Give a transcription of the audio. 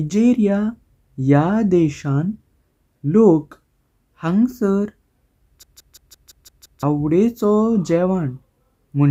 Nigeria या देशाच्या लोकांना आवडता। जेवण